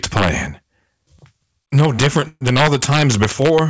plan. No different than all the times before.